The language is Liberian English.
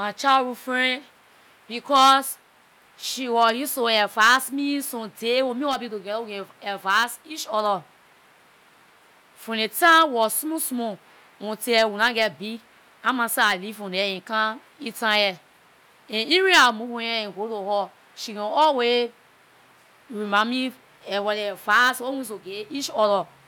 My childhood friend, because she wor used to advice me. Some days wen me and her be together, we can advice each other. From the time we were small small, until we nah geh big- I myself I leave from there and come in town here; and even if I leave from here and go to her, she can always remind me about the advice wor we used to give each other.